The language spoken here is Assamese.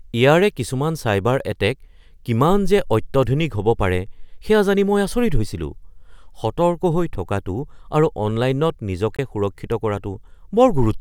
ইয়াৰে কিছুমান চাইবাৰ এটেক কিমান যে অত্যধুনিক হ’ব পাৰে সেয়া জানি মই আচৰিত হৈছিলোঁ। সতৰ্ক হৈ থকাটো আৰু অনলাইনত নিজকে সুৰক্ষিত কৰাটো বৰ